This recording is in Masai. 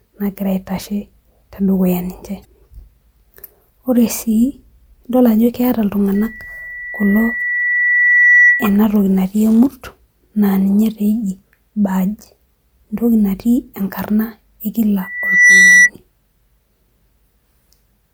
tedukuya ore sii ajo keeta kulo ina toki natii emurt naa ninye eji baj entoki natii enkarna ekila oltung'ani